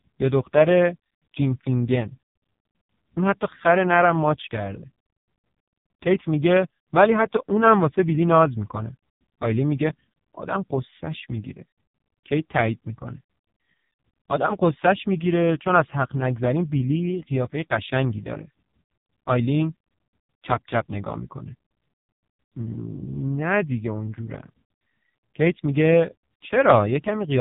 یا دختر جیم فینگن اون حتی خر نرم ماچ کرده کیت میگه ولی حتی اونم واسه بیلی ناز میکنه آیلین میگه آدم قصهش میگیره کیت تایید میکنه آدم قصهش میگیره چون از حق نگذریم بیلی قیافه قشنگی داره آیلین چپ چپ نگاه میکنه نه دیگه اونجورم کیت میگه چرا یه کمی